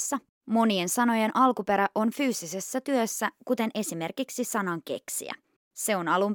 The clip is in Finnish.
Monien sanojen alkuperä on fyysisessä työssä, kuten esimerkiksi sanan keksiä. Se on alun